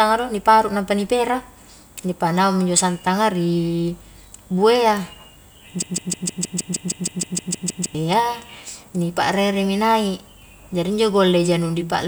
santanga do, ni paruk nampa ni pera, ni panaung mi injo santanga ri bue a, bue a, ni pa'rere mi naik, jari injo golla eja nu ni